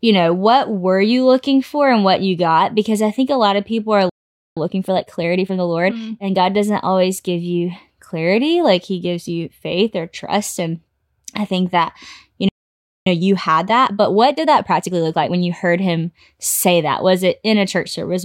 you know, what were you looking for and what you got? Because I think a lot of people are looking for like clarity from the Lord, mm. and God doesn't always give you clarity. Like He gives you faith or trust. And I think that, you know, you had that. But what did that practically look like when you heard Him say that? Was it in a church service?